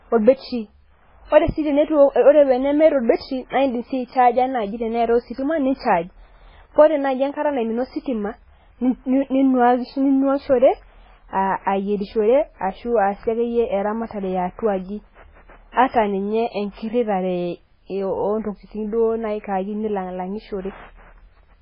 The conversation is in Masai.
orbetri. ore tenemeeta orbetri naa idim sii aichaaja naji tneetae ositima ninychaj. paa ore naji enkata naimina ositima ninwakishore ,ayierishore ashu aasie akeyie eramatare eatwaji.